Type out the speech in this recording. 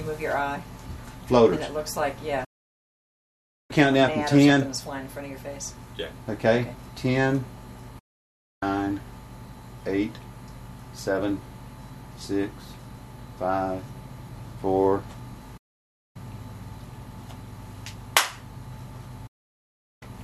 move your eye. floaters. And it looks like, yeah, count down man from ten. flying in front of your face. Yeah. Okay, Okay. Four.